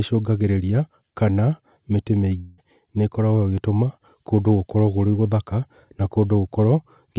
ĩcũngagĩrĩria kana mĩtĩ mĩingi nĩ ĩtũmaga kũndũ gũkorwo gwĩ gũthaka na kũndũ gũkorwo